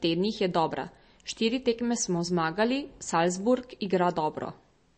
tednih je dobra, štiri tekme smo zmagali, Salzburg igra dobro.